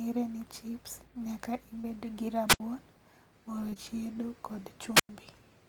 ng'ere ni chips nyaka ibed gi rabuon, mor chiedo kod chumbi